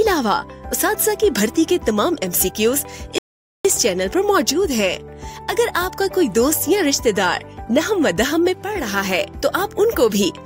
अलावा उसातजा की भर्ती के तमाम एम इस चैनल पर मौजूद है अगर आपका कोई दोस्त या रिश्तेदार नहम दहम में पढ़ रहा है तो आप उनको भी